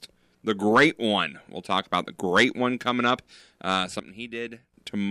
the great one. We'll talk about the great one coming up, uh, something he did